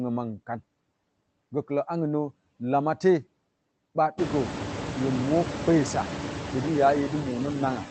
maangu kan gəkɨlə aunsnə lamate ɓa ɗɨkə hye mwo kpenəsa ɓodɨ ya yedɨ mwo nnonaanga